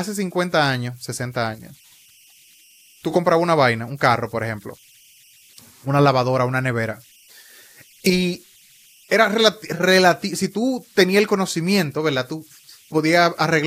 Hace 50 años, 60 años, tú comprabas una vaina, un carro, por ejemplo, una lavadora, una nevera, y era relativo, si tú tenías el conocimiento, ¿verdad? Tú podías arreglarlo